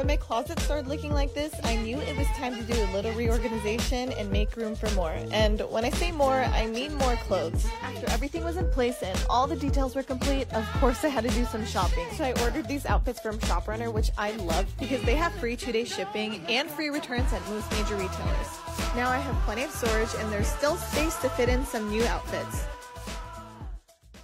my closet started looking like this, I knew it was time to do a little reorganization and make room for more. And when I say more, I mean more clothes. After everything was in place and all the details were complete, of course I had to do some shopping. So I ordered these outfits from ShopRunner, which I love because they have free two-day shipping and free returns at most major retailers. Now I have plenty of storage and there's still space to fit in some new outfits.